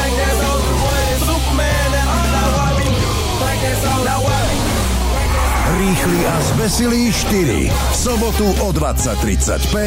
Rýchly a zbesilý 4. V sobotu o 20.35